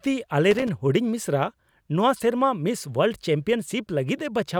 ! ᱟᱞᱮᱨᱮᱱ ᱦᱩᱰᱤᱧ ᱢᱤᱥᱨᱟ ᱱᱚᱣᱟ ᱥᱮᱨᱢᱟ ᱢᱤᱥ ᱳᱣᱟᱨᱞᱰ ᱪᱮᱢᱯᱤᱭᱚᱱᱥᱤᱯ ᱞᱟᱹᱜᱤᱫᱼᱮ ᱵᱟᱪᱷᱟᱣ